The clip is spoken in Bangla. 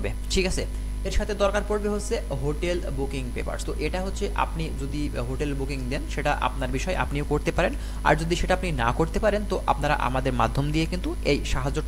হবে ঠিক আছে এর সাথে দরকার পড়বে হচ্ছে হোটেল বুকিং পেপারস তো এটা হচ্ছে আপনি যদি হোটেল বুকিং দেন সেটা আপনার বিষয় আপনিও করতে পারেন আর যদি সেটা আপনি না করতে পারেন তো আপনারা আমাদের মাধ্যম দিয়ে কিন্তু এই সাহায্যটা